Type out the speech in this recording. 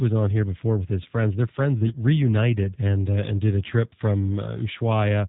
was on here before with his friends. They're friends that reunited and uh, and did a trip from uh, Ushuaia